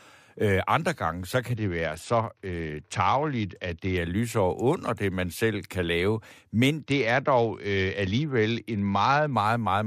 Øh, andre gange, så kan det være så øh, tageligt, at det er lysår under det, man selv kan lave. Men det er dog øh, alligevel en meget, meget, meget,